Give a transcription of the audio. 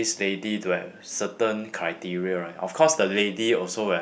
this lady to have certain criteria right of course the lady also wear